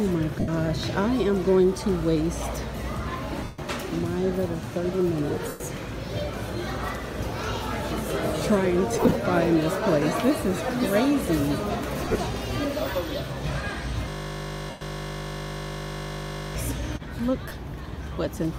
my gosh, I am going to waste my little 30 minutes trying to find this place. This is crazy. guys. Look what's in